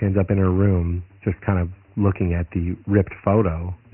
ends up in her room, just kind of looking at the ripped photo that